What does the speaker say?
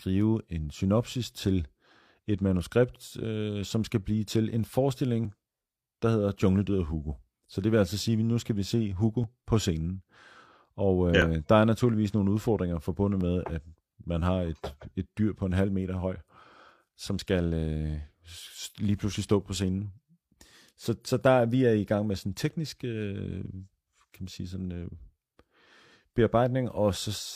skrive en synopsis til et manuskript, øh, som skal blive til en forestilling, der hedder Jungledyret Hugo. Så det vil altså sige, at nu skal vi se Hugo på scenen. Og øh, ja. der er naturligvis nogle udfordringer forbundet med, at man har et, et dyr på en halv meter høj, som skal øh, lige pludselig stå på scenen. Så, så der vi er i gang med sådan teknisk, øh, kan man sige sådan øh, bearbejdning, og så